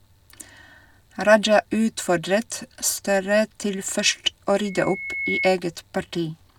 Raja utfordret Støre til først å rydde opp i eget parti.